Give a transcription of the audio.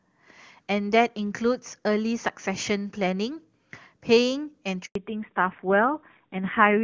and that includes early succession planning paying and treating staff well and hiring